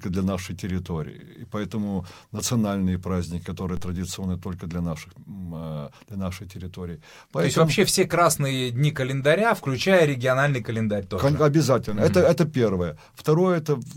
для нашей территории. И поэтому национальные праздники, которые традиционны только для, наших, э, для нашей территории. Поэтому... То есть вообще все красные дни календаря, включая региональный календарь тоже? Обязательно. Mm-hmm. Это, это первое. Второе — это